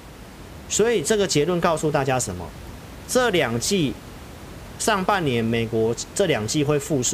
所以这个结论告诉大家什么？这两季上半年美国这两季会复